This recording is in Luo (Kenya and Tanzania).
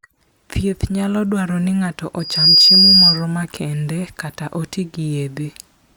Thieth nyalo dwaro ni ng'ato ocham chiemo moro makende kata oti gi yedhe.